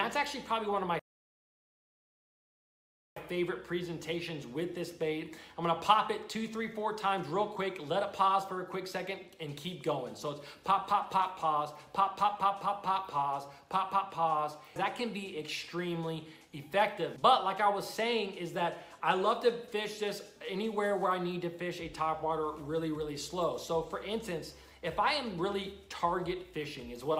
that's actually probably one of my favorite presentations with this bait. I'm gonna pop it two, three, four times real quick, let it pause for a quick second and keep going. So it's pop, pop, pop, pause, pop, pop, pop, pop, pop, pause, pop, pop, pause. That can be extremely effective. But like I was saying is that I love to fish this anywhere where I need to fish a topwater really, really slow. So for instance, if I am really target fishing is what